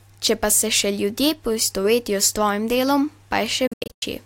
Če pa se še ljudje poistovetijo s tvojim delom, pa je še večji.